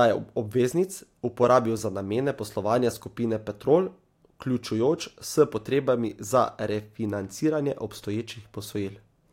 obveznic uporabil za namene poslovanja skupine Petrol, vključujoč s potrebami za refinanciranje obstoječih posojil.